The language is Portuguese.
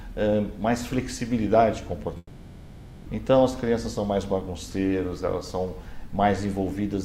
é, mais flexibilidade de comportamento. Então as crianças são mais bagunceiras, elas são mais envolvidas